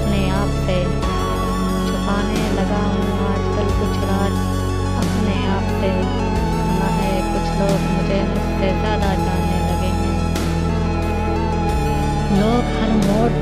अपने आप से छुपाने लगा हूँ आजकल कुछ रात अपने आप से सुना है कुछ लोग मुझे मुझसे ज़्यादा जानने लगे हैं लोग हर मोड़